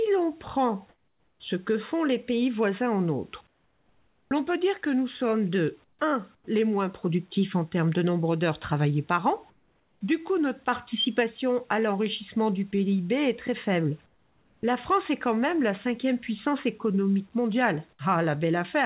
l'on prend ce que font les pays voisins en autres. L'on peut dire que nous sommes de 1. les moins productifs en termes de nombre d'heures travaillées par an. Du coup, notre participation à l'enrichissement du PIB est très faible. La France est quand même la cinquième puissance économique mondiale. Ah, la belle affaire.